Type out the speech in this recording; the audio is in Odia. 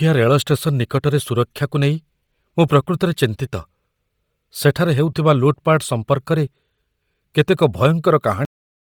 ରେଳ ଷ୍ଟେସନ ନିକଟରେ ସୁରକ୍ଷାକୁ ନେଇ ମୁଁ ପ୍ରକୃତରେ ଚିନ୍ତିତ, ସେଠାରେ ହେଉଥିବା ଲୁଟ୍‌ପାଟ୍‌ ସମ୍ପର୍କରେ କେତେକ ଭୟଙ୍କର କାହାଣୀ